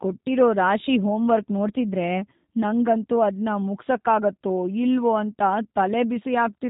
ಕೊಟ್ಟಿರೋ‌ ರಾಶಿ ಹೋಮ್‌ವರ್ಕ್‌ ನೋಡ್ತಿದ್ರೆ ನಂಗಂತೂ ಅದ್ನ ಮುಗ್ಸಕ್ಕಾಗತ್ತೋ ಇಲ್ವೋ ಅಂತ ತಲೆಬಿಸಿ ಆಗ್ತಿದೆ.